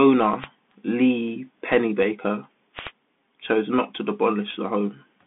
owner, Lee Pennebaker, chose not to demolish the home.